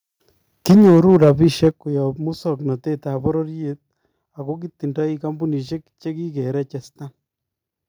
Kinyoruu rabisiek koyaab musoknotetab bororyet ako kitindoi kampunisyeek chekikerechetan